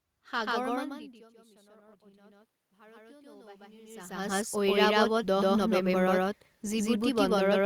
সাগৰমান দ্বিতীয় মিশ্যনৰ অধীনত ভাৰতীয় নৌবাহিনীৰ জাহাজ ঐৰাৱত দহ নৱেম্বৰত জিবুতি বন্দৰত